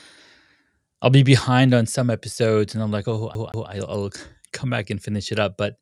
I'll be behind on some episodes and I'm like, oh, I'll, I'll come back and finish it up. But